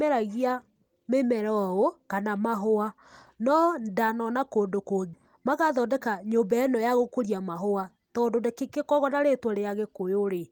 tũtimeragia mĩmera ũũ kana mahua. No ndanona kũndũ kũngĩ, magathondeka nyũmba ĩno ya gũkũria mahua, tondũ ndĩgĩkoragwo na rĩtwa rĩa gĩkũyũ rĩ,